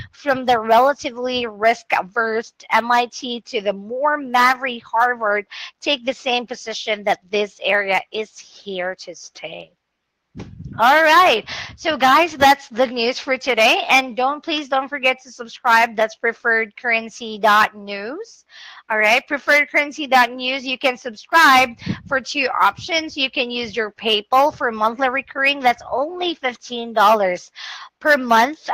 from the relatively risk averse MIT to the more maverick Harvard take the same position that this area is here to stay all right so guys that's the news for today and don't please don't forget to subscribe that's preferredcurrency.news all right preferredcurrency.news you can subscribe for two options you can use your paypal for monthly recurring that's only $15 per month